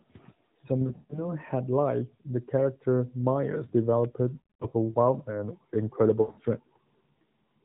Sammartino had liked the character Myers developed of a wild man with incredible strength.